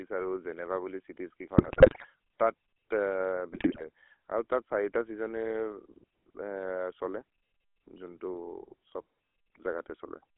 अरु जेनेबबुलि चितिएस् किफन् असे तत् बेसि जै अरु तत् सहित सेजोने सोले जुन्तु। सोब्। जगते सोले।